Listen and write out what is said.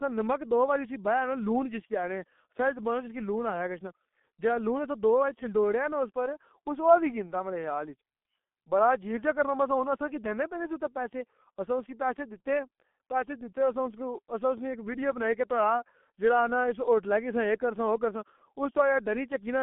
اساں نمک دو واری اُس اچ بایا نہ لون جسکی آخنے، ساڈی زباناں اچ اِسکی لون آخیا گشنہ، جیڑا لون اسیاں دو واری چھنڈوریا نہ اُس پر اُس او وی گِنتا ماڑے خیال اچ۔ بڑا عجیب جیا کرنا پیا سہ ہن اساں کی دینے پیس اتھاں پیسے، اساں اُسکی پیسے دیتے، پیسے دیتے اساں اُسکی او اساں اُسنی ایک ویڈیو بنائی کہ تواڑا جیڑا نہ اس ہوٹلا کی اساں اے کرساں او کرساں۔ اُس توں اے ڈری جھکی نہ